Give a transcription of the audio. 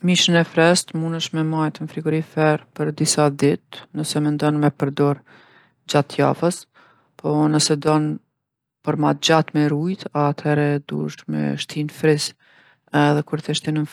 Mishin e freskt munesh me majtë n'frigorifer për disa ditë nëse mendon me përdorë gjatë javës. Po nëse don për ma gjatë me rujtë, athere duhesh me shti n'friz edhe kur te shtin ën